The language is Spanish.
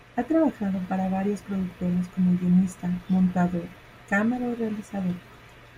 Ha trabajado para varias productoras como guionista, montador, cámara o realizador.